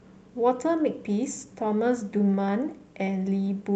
Walter Makepeace Thomas Dunman and Lee Boon